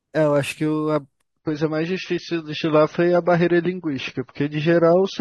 É, eu acho que o- a coisa mais difícil de lá foi a barreira linguística, porque de geral você